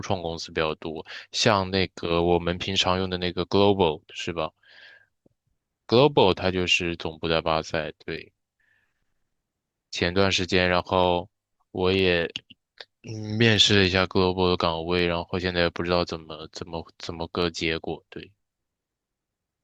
创公司比较多。像那个我们平常用的那个 Global 是吧？Global 它就是总部在巴塞，对。前段时间，然后我也嗯面试了一下 Global 的岗位，然后现在也不知道怎么怎么怎么个结果，对。